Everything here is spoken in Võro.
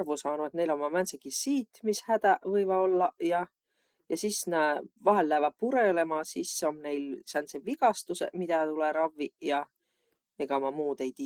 arvo saanuq, et näil ommaq määntsegiq siitmishädäq võivaq ollaq ja. Ja sis nä vahel lääväq purõlõma, sis om näil sääntseq vigastusõq, midä tulõ ravviq ja. Ega ma muud ei